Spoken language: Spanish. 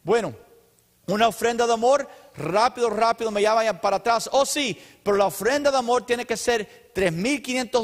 Bueno, una ofrenda de amor, rápido, rápido, me llaman para atrás. Oh sí, pero la ofrenda de amor tiene que ser 3.500